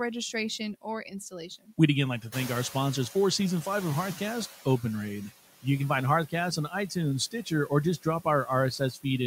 registration or installation. We'd again like to thank our sponsors for Season 5 of Hearthcast, Open Raid. You can find Hearthcast on iTunes, Stitcher, or just drop our RSS feed